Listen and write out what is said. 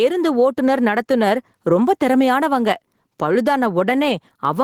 பேருந்து ஓட்டுநர் நடத்துநர் ரொம்ப திறமையானவங்க. பழுதான உடனே